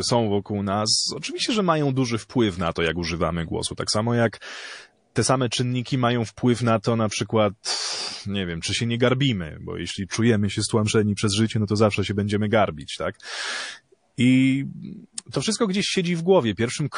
są wokół nas, oczywiście, że mają duży wpływ na to, jak używamy głosu. Tak samo jak te same czynniki mają wpływ na to, na przykład, nie wiem, czy się nie garbimy, bo jeśli czujemy się stłamszeni przez życie, no to zawsze się będziemy garbić, tak? I to wszystko gdzieś siedzi w głowie. Pierwszym